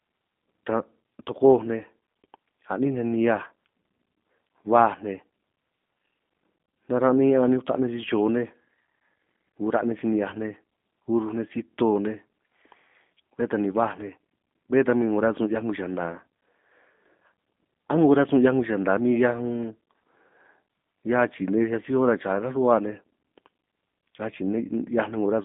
ttan' tokoj nej a'nín nej nihiaj, huaj nej naran' nej ña'aan ni uta nej si chihio nej ura' nej si-nihiaj nej, uruj nej si-to nej bé ta ni ba nej bé ta huin 'ngo rasun 'hiaj ngwii chana, a'ngo rasun 'hiaj ngwii chana min 'hiaj unn hiaj achii nej asij ora cha rá ruhua nej, achii nej 'hiaj nej 'ngo